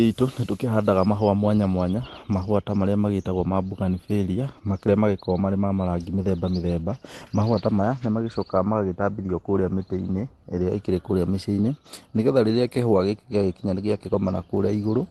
itũ nĩ tũkĩhandaga mahũa mwanya mwanya, mahũa ta marĩa magĩtagwo ma bouganvillea marĩa makoragwo marĩ ma marangi mĩthemba mĩthemba, mahũa ta maya nĩ magĩcokaga magagĩtambithio kũrĩa mĩtĩ-inĩ ĩrĩa ĩkĩrĩ kũrĩa mĩciĩ-inĩ, nĩgetha rĩrĩa kĩhũa gĩkĩ gĩagĩkinya nĩ gĩakĩgomana kũrĩa igũrũ,